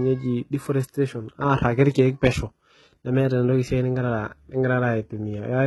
ninye eji deforestation aar ake irkeek pesho. Nemeeta esiai nigirara aitumia.